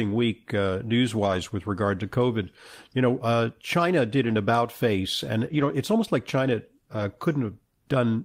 week uh, news-wise with regard to COVID. You know, uh, China did an about face, and you know, it's almost like China uh, couldn't have done